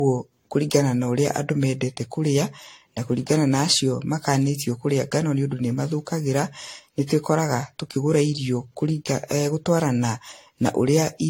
kũringana na ũrĩa andũ mendete kũrĩa, na kũringana na acio makanĩtio kũrĩa ngano nĩ ũndu nĩ ĩmathũkagĩra, nĩ twĩkoraga tũkĩgũra irio kũrĩnga gũtũarana na ũria